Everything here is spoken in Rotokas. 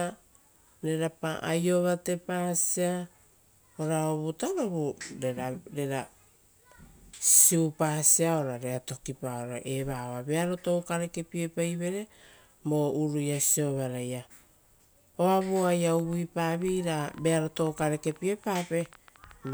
rerapa aio vatesia ora ovutarovu rera sisiupasia, rera tokipaoro, eva oa vearo tou karekepiepaivere vo uruia siovaraia. Oavu oaia uvuipai vearo tou karekepiepape,